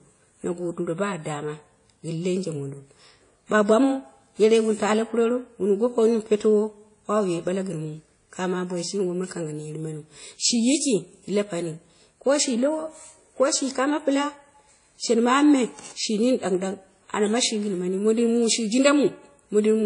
na godiro ba dama gɨn lenje mondo, ɓaɓa mu. yerei tale puromu wu gopowu nere petewo, wawu ye ɓala gɨn muu kaame amboi shimi woi mɨn kang ner maniu shi yiki lapani ko shi lowo ko shi kama pɨla shen mamu me shi nini ɗang-ɗang ana shi gɨn mani. Mond in mu, shi jinda mu, mondin mu